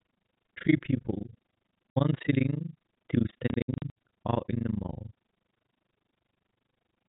Three people, one sitting, two standing, are in a mall.